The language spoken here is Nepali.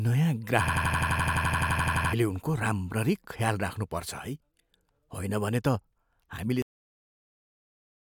नयाँ ग्राहक हामीले उनको राम्ररी ख्याल राख्नुपर्छ है। होइन भने त हामीले